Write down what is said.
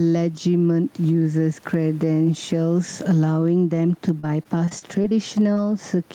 users credentials allowing them to bypass traditional